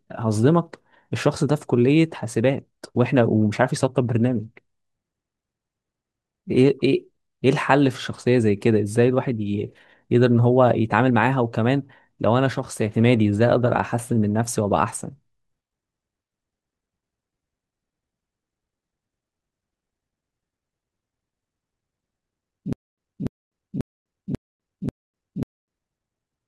هصدمك الشخص ده في كليه حاسبات واحنا ومش عارف يسطب برنامج ايه ايه ايه الحل في الشخصيه زي كده ازاي الواحد ي- يقدر ان هو يتعامل معاها وكمان لو انا شخص اعتمادي ازاي اقدر احسن من نفسي وابقى احسن